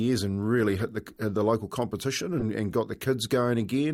years and really hit the, hit the local competition and, and, got the kids going again.